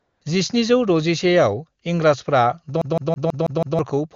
1761 आव इंराजफ्रा दन्दरखौ